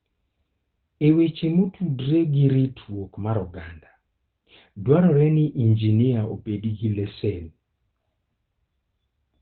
E weche motudore gi ritruok mar oganda, dwarore ni injinia obed gi lesen.